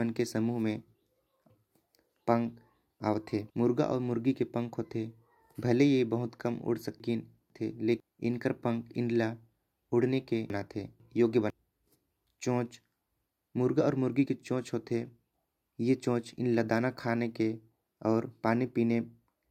मन के समूह में आवत हे पंख मुर्गा आऊ मुर्गी के पंख होते। भले ही ए बहुत कम उड़ सकते लेकिन इनकार पंख इनला उड़े। के योग बाते चोंच मुर्गा आऊ मुर्गी के चोंच होते। ए चोंच इनला दाना खाने के और पानी पिए